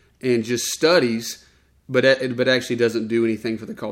and just studies, but but actually doesn't do anything for the cause